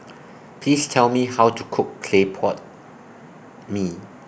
Please Tell Me How to Cook Clay Pot Mee